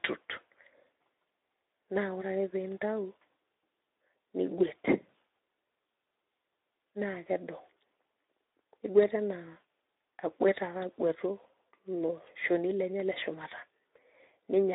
beetroot naa ore ake pee intayu niguet naa kedo niguet enaa aguet ake aguetu ilo shoni leneye leshumata ninyaal